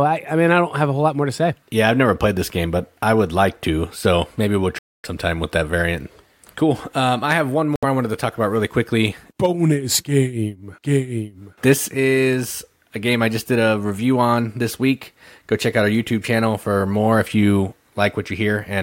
I, I mean, I don't have a whole lot more to say. Yeah, I've never played this game, but I would like to. So maybe we'll try sometime with that variant. Cool. Um, I have one more I wanted to talk about really quickly. Bonus game. Game. This is a game I just did a review on this week. Go check out our YouTube channel for more if you like what you hear. And